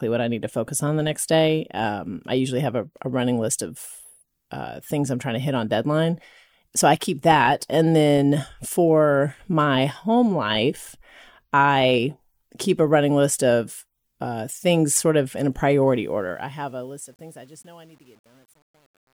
what I need to focus on the next day. Um, I usually have a, a running list of uh, things I'm trying to hit on deadline. So I keep that. And then for my home life, I keep a running list of uh, things sort of in a priority order. I have a list of things I just know I need to get done at some point, but maybe